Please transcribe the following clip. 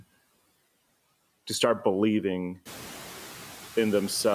to start believing in themselves